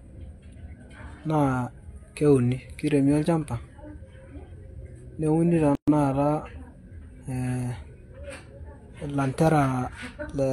naa keuni keiremi olchampa neuni tanakata ee lanterera le